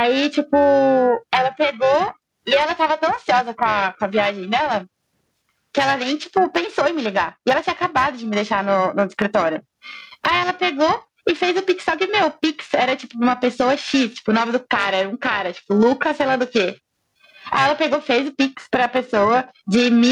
Aí, tipo, ela pegou e ela tava tão ansiosa com a, com a viagem dela, que ela nem, tipo, pensou em me ligar. E ela tinha acabado de me deixar no, no escritório. Aí ela pegou e fez o Pix, só que, meu, o Pix era, tipo, pra uma pessoa X, tipo, o nome do cara, era um cara, tipo, Lucas, sei lá do quê. Aí ela pegou, fez o Pix pra pessoa de mil